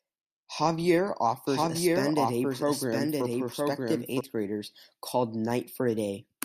Xavier offers a spend-a-day program for prospective eighth graders called "Knight For A Day".